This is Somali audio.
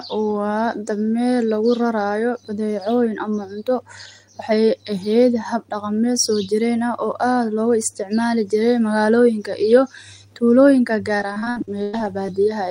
waa dameer lagurarayo badecoyin ama cunto wexey ehed hab daqamees soojiren ah oo aad loga isticmali jire magaloyinka iyo tuloyinka gar ahan melaha badiyaha